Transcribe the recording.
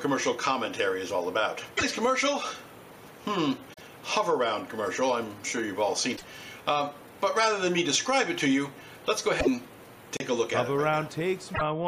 commercial commentary is all about. Today's commercial? Hmm, Hoveround commercial. I'm sure you've all seen Uh, but rather than me describe it to you, let's go ahead and take a look at it. Up around takes I